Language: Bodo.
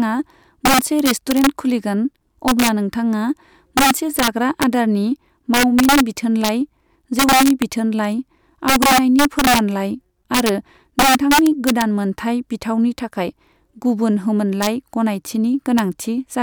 मोनसे रेस्टुरेन्ट खुलिगोन, अब्ला नोंथाङा मोनसे जाग्रा आदारनि मावमिन बिथोनलाइ, जौनि बिथोनलाइ, आवग्रिनायनि फोरमानलाइ आरो नोंथांनि गोदान मोनथाइ बिथावनि थाखाय गुबुन होमोनलाइ गनायथिनि गोनांथि